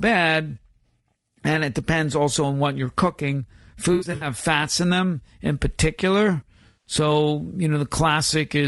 bad, and it depends also on what you're cooking, foods that have fats in them in particular so, you know, the classic